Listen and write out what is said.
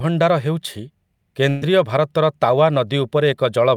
ଜଳଭଣ୍ଡାର ହେଉଛି କେନ୍ଦ୍ରୀୟ ଭାରତର ତାୱା ନଦୀଉପରେ ଏକ